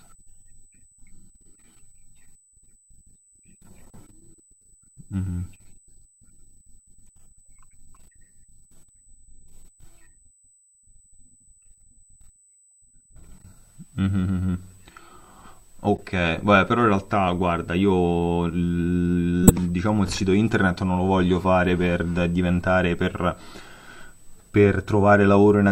mm. Mhm. Ok, beh, però in realtà, guarda, io il- diciamo il sito internet non lo voglio fare per da- diventare per, per trovare lavoro in